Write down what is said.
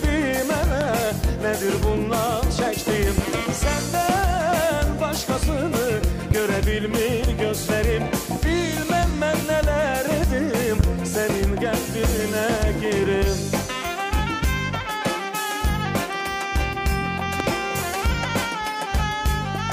bilmene Nedir bundan çektiğim Senden başkasını görebilmir gözlerim Bilmem ben neler edim senin kalbine girip